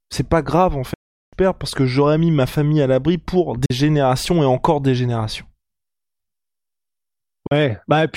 c'est pas grave en fait perds parce que j'aurais mis ma famille à l'abri pour des générations et encore des générations. Ouais, bah, et